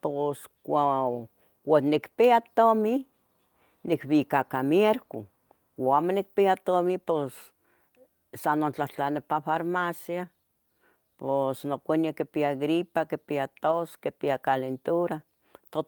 pos cua cuanicpia tomin nibica ca miercu cua amo nicpia tominm pos sa notlahtlani pa farmacia, pos noconeu quipia gripa, quipia tos, quipia calentura,